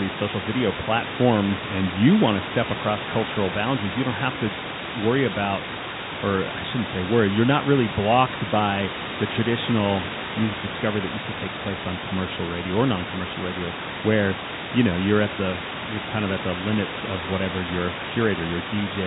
these social video platforms and you want to step across cultural boundaries, you don't have to worry about or I shouldn't say worry, you're not really blocked by the traditional music discovery that used to take place on commercial radio or non-commercial radio where, you know, you're at the you're kind of at the limits of whatever your curator, your DJ,